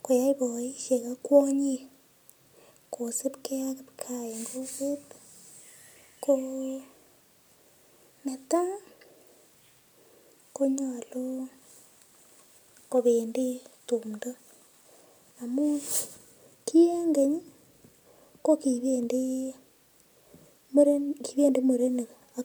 koyai boishek ak kwonyik kosupkee ak kipkaa eng kokwet ko netai konyolu kobendi tumdo amu ki eng keny ko kibendi murenik ak